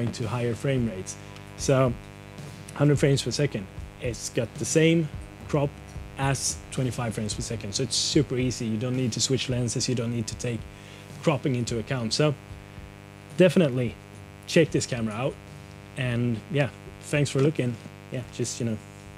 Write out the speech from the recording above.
to higher frame rates. So 100 frames per second, it's got the same crop as 25 frames per second. So it's super easy. You don't need to switch lenses. You don't need to take cropping into account. So definitely check this camera out. And yeah, thanks for looking. Yeah, just, you know,